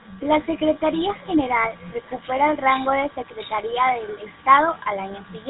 La secretaría general recupera el rango de secretaría de Estado al año siguiente.